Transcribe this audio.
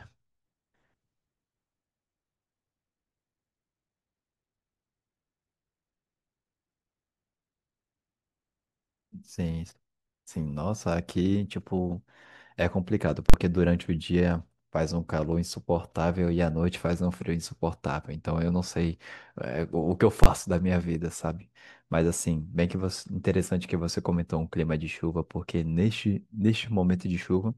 Sim, sim, nossa, aqui, tipo, É complicado, porque durante o dia faz um calor insuportável e à noite faz um frio insuportável. Então eu não sei é, o o que eu faço da minha vida, sabe? Mas assim, bem que você, interessante que você comentou um clima de chuva, porque neste, neste momento de chuva